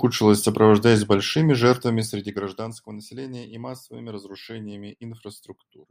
ухудшилась, сопровождаясь большими жертвами среди гражданского населения и массовыми разрушениями инфраструктуры.